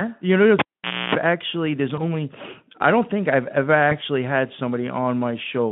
that? You know, it's actually there's only I don't think I've ever actually had somebody on my show